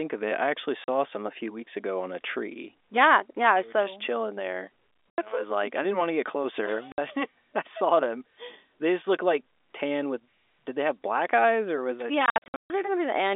think of it, I actually saw some a few weeks ago on a tree. Yeah, yeah. so just chilling there. That's I was like I didn't want to get closer, but I saw them. They just look like tan with did they have black eyes or was it? Yeah, so okay. those are going to be the annual